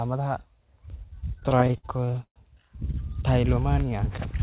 calaamadaha Trichotillomaniaka?